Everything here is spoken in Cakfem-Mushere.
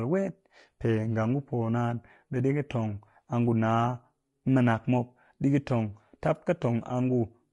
wet, pe nga ngu poo naan, ɓe ɗi ka tong a ngu nna minak mop, ɗi ka tong tap ƙɨ tong a ngu